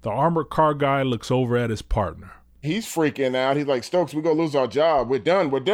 the armored car guy looks over at his partner. He's freaking out. He's like, Stokes, we're going to lose our job. We're done. We're